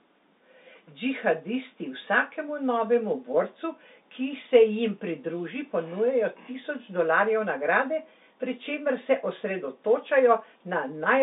Džihadisti vsakemu novemu borcu, ki se jim pridruži, ponujajo tisoč dolarjev nagrade, pri čemer se osredotočajo na